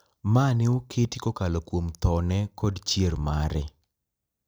Ma ne oketi kokalo kuom thone kod chier mare.